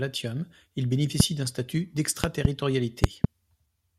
Latium, il bénéficie d'un statut d'extraterritorialité.